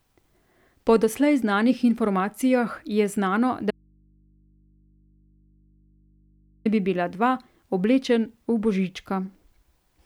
Po doslej znanih informacijah je znano, naj bi bila dva, oblečen v Božička.